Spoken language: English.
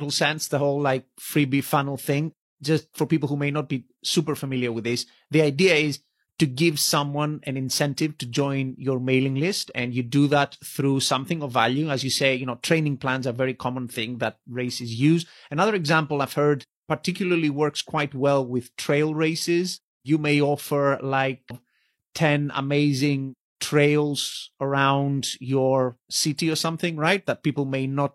sense, the whole like freebie funnel thing. Just for people who may not be super familiar with this, the idea is to give someone an incentive to join your mailing list and you do that through something of value as you say you know training plans are a very common thing that races use another example i've heard particularly works quite well with trail races you may offer like 10 amazing trails around your city or something, right? That people may not